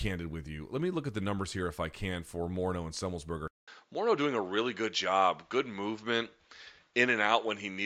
candid with you, let me look at the numbers here if I can for Morono and Semelsberger. Morno doing a really good job, good movement, in and out when he needed